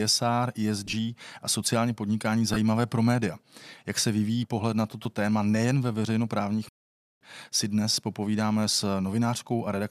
CSR, ESG a sociální podnikání zajímavé pro média. Jak se vyvíjí pohled na toto téma nejen ve veřejnoprávních si dnes popovídáme s novinářkou a